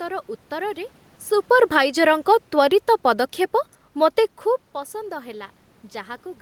ଉତ୍ତରରେ ସୁପରଭାଇଜରଙ୍କ ତ୍ୱରିତ ପଦକ୍ଷେପ ମୋତେ ଖୁବ୍ ପସନ୍ଦ ହେଲା, ଯାହାକୁ